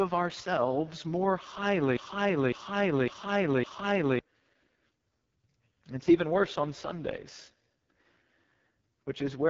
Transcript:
of ourselves more highly It's even worse on Sundays, which is where